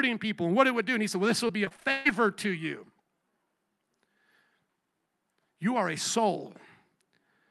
people and what it would do. And he said, Well, this will be a favor to you. You are a soul.